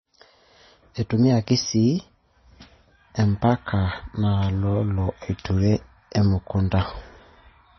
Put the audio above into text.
Eitumiyaki sii empanka naololo aaturie emukunta.